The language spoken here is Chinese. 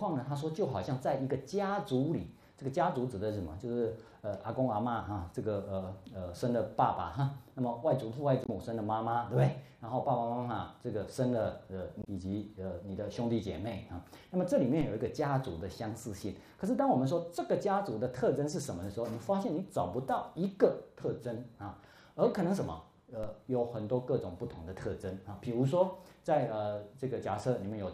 况呢？他说就好像在一个家族里。这个家族指的是什么？就是呃阿公阿妈哈，这个呃呃生的爸爸哈，那么外祖父外祖母生的妈妈，对不对？然后爸爸妈妈这个生了呃以及呃你的兄弟姐妹啊，那么这里面有一个家族的相似性。可是当我们说这个家族的特征是什么的时候，你发现你找不到一个特征啊，而可能什么呃有很多各种不同的特征啊，比如说。在呃，这个假设你们有